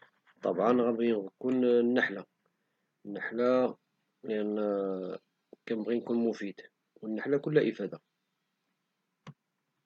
طبعا غادي نكون نحلة نحلة لان كنبغي نكون مفيد النحلة كلها افادة